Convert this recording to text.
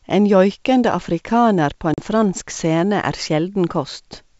En joikende afrikaner på en fransk scene, er sjelden kost.